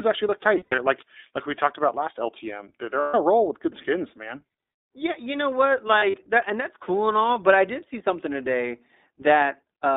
actually look tight. They're like like we talked about last LTM. They're, they're a roll with good skins, man. Yeah, you know what? Like that, and that's cool and all. But I did see something today that